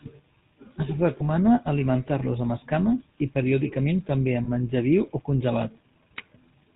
Es recomana alimentar-los amb escames, i periòdicament també amb menjar viu o congelat.